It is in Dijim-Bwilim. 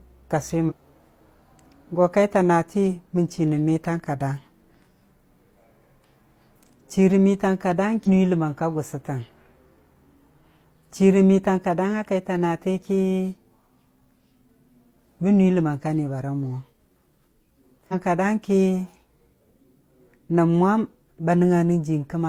ka swimən go kaita naati mən chii nən mitang ka daang, chii rə mitang ka daang nuii ləmmang ka gʊsʊtəng, chii rə mitang ka daang a kaita naati ki bən nuii ləmang ka nibara mʊwʊng, ka daang ki nəb mwan ba nəngnga jiin kəma